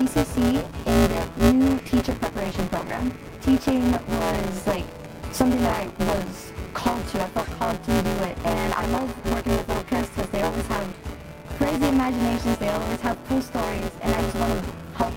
PCC in the new teacher preparation program. Teaching was like something that I was called to. I felt called to do it and I love working with little kids because they always have crazy imaginations. They always have cool stories and I just want to help